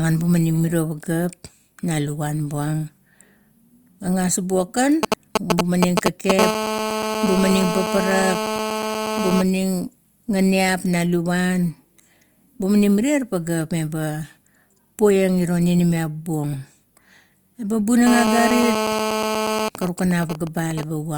gan bumag mirio pageap na luvuan buang, gagas buong kan. ga bumaning kekep bumaning paparak, bumaning ganeap na luvuan, bumaning mirier pageap meba puiang iro ninimiap buong. Eba bunanang agarit karukan apageaba leba buang